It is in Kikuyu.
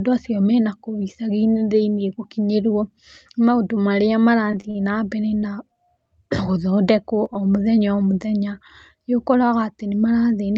andũ acio mena kũu icagi-inĩ thĩiniĩ gũkinyĩrwo nĩ maũndũ marĩa marathiĩ na mbere na gũthondekwo o mũthenya o mũthenya, nĩũkoraga ati nĩ marathĩnĩka